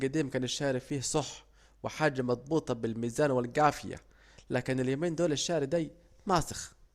القديم كان الشعر فيه صح وحاجة مضبوطة بالميزان والقافية، لكن اليومين دول الشعر دي ماسخ